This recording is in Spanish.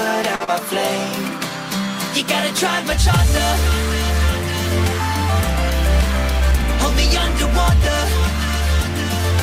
out my flame You gotta drive much harder